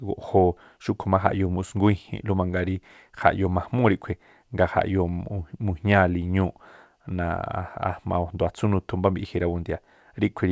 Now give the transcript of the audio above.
guꞌjóo̱. Xúꞌkhu̱ má jaꞌyoo mu̱ꞌsngúún i̱ji̱nꞌlú mangaa rí jaꞌyoo ma̱jmúu̱ ríꞌkhui̱, ngaa̱ jaꞌyoo mujñaa̱le iñúu̱ꞌ ajma̱ o̱ ando̱o atsú nuthu mbá mbiꞌji rabu nthia, ríꞌkhui̱